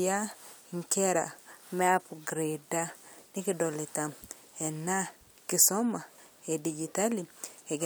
inkera meiapgreeda, nikidolita ena enkisuma edijitali egira